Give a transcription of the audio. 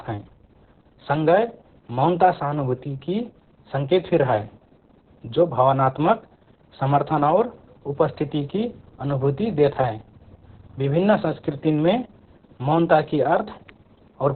हएँ । सँगए, मौनता सहानुभूतिकि संकेत फिर हए, जो भावनात्मक समर्थन और उपस्थितिकि अनुभूति देत हए । विभिन्न संस्कृतिन्मे मौनताकि अर्थ और